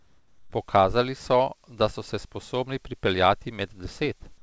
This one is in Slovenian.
Pokazali so, da so se sposobni pripeljati med deset.